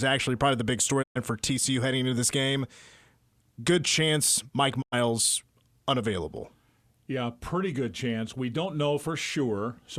actually probably the big storyline for TCU heading into this game. Good chance Mike Miles unavailable. Yeah, pretty good chance. We don't know for sure, so